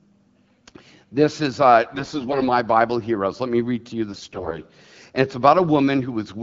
This is, uh, this is one of my Bible heroes. Let me read to you the story. And it's about a woman who was